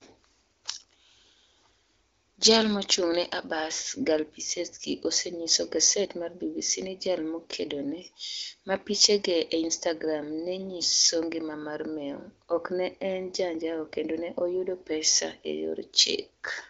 jal mochung'ne Abbas, Gal Pissetzky, osenyiso gaset mar BBC ni jal mokedo ne, ma pichege e Instagram nenyiso ngima mar mewo, ok ne en jaanjawo kendo ne oyudo pesa e yor chik.